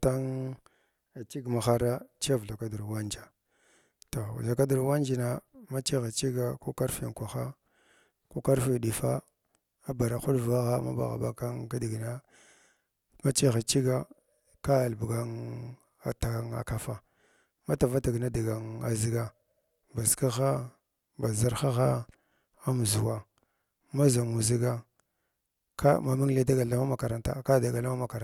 Sartan an chiga ma hara chiyar thakadur wanja toh thakadur wanjna ma chighit chiga ko karfi unkwaha ko karfi udifa abara khuɗvgagha ma ɓagha ɓag kin kidigina ma chighit chiga ka ulbuga dn an takafa ma tuvatig nidigan ʒrga baʒ kghaa baʒ ʒarhagha anʒuwaa ma ʒamu zigg ka ma mung li dagal da makaranta ka dagal dana hakaranta